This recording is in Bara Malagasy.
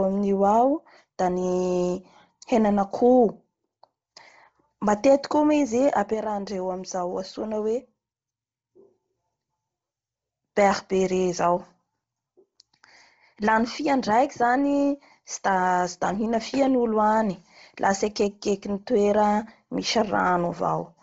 da aharondreo amin'ny